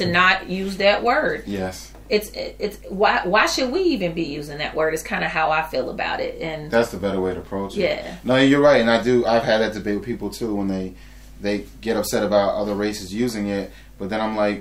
to not use that word. Yes. It's it's why why should we even be using that word? Is kind of how I feel about it, and that's the better way to approach it. Yeah, no, you're right, and I do. I've had that debate with people too when they they get upset about other races using it, but then I'm like,